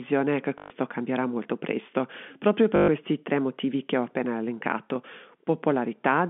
previsione è che questo cambierà molto presto, proprio per questi tre motivi che ho appena elencato. Popolarità